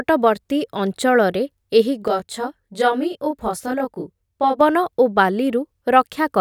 ନିକଟବର୍ତ୍ତୀ ଅଞ୍ଚଳରେ, ଏହି ଗଛ ଜମି ଓ ଫସଲକୁ ପବନ ଓ ବାଲିରୁ ରକ୍ଷା